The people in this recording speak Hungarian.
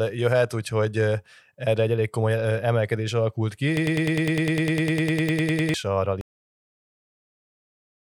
jöhet, úgyhogy erre egy elég komoly emelkedés alakult ki, és is a rali.